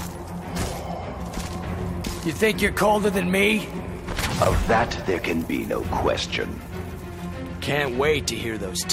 You think you're colder than me? Of that there can be no question. Can't wait to hear those